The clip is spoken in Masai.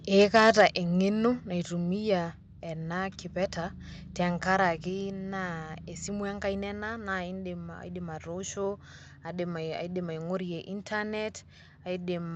Ee kaata engeno naitumia naitumia ena kipeta tenkaraki naa esimu enkaina ena naa indim atoosho , indim aingorie internet , indim